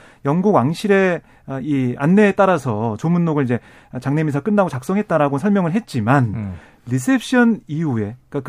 영국 왕실의 아, 이 안내에 따라서 조문록을 이제 장례미사 끝나고 작성했다라고 설명을 했지만 음. 리셉션 이후에 그러니까 그